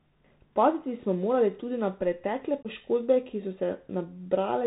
Paziti smo morali tudi na pretekle poškodbe, ki so se nabrale